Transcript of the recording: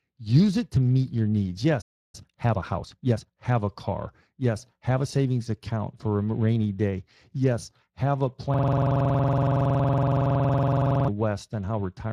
Use it to meet your needs. Yes, have a house. Yes, have a car. Yes, have a savings account for a rainy day. Yes, have a plan the West and how retirement